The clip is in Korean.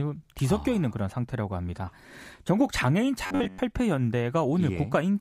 뒤섞여 있는 아. 그런 상태라고 합니다. 전국 장애인 차별 철폐 연대가 오늘 예.